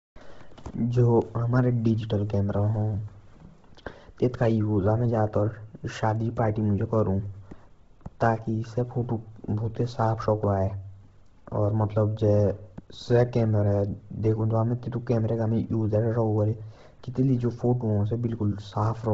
जो हमारे digital camera ह। तेटका उसे हमें ज़्यादातर शादी पार्टी मुँज करु। ताकि से फोटो काफ़ी साफ़ सका आए।